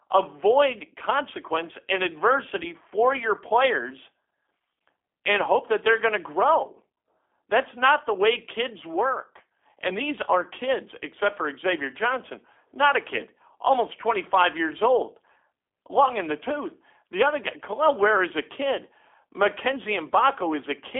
avoid consequence and adversity for your players and hope that they're going to grow. That's not the way kids work. And these are kids, except for Xavier Johnson, not a kid, almost 25 years old, long in the tooth. The other guy, Kel'el Ware, is a kid. Mackenzie Mgbako is a